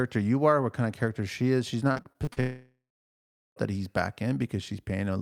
character you are, what kind of character she is. She's not particularly that he's back in because she's paying a